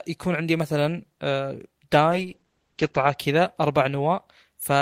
يكون عندي مثلا آه، داي قطعة كذا أربع نواة